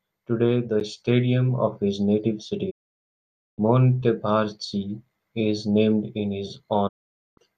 Today the stadium of his native city, Montevarchi, is named in his honour.